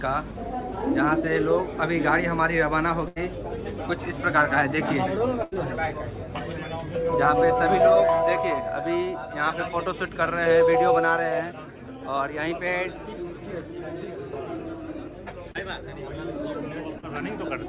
का जहाँ से लोग अभी गाड़ी हमारी रवाना होगी कुछ इस प्रकार का है देखिए जहाँ पे सभी लोग देखिए अभी यहाँ पे फोटो शूट कर रहे हैं वीडियो बना रहे हैं और यहीं पे